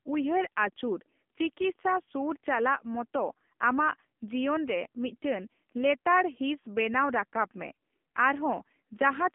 ᱩᱭᱦᱟᱹᱨ ᱟᱹᱪᱩᱨ ᱪᱤᱠᱤᱛᱥᱟ ᱥᱩᱨ ᱪᱟᱞᱟᱜ ᱢᱚᱛ ᱟᱢᱟᱜ ᱡᱤᱭᱟᱹᱱ ᱨᱮ ᱢᱤᱫᱴᱟᱝ ᱞᱮᱛᱟᱲ ᱦᱤᱸᱥ ᱵᱮᱱᱟᱣ ᱨᱟᱠᱟᱵ ᱢᱮ ᱟᱨᱦᱚᱸ ᱡᱚᱦᱟ